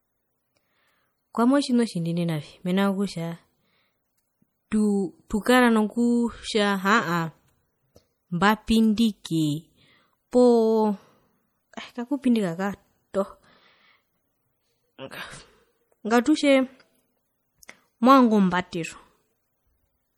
kwami otjina otjinene navi mena rokutja tuu tukara noku nokutja aahaa mbapindike poo ae kakupindika kako tog, ngatutje movanga ombatero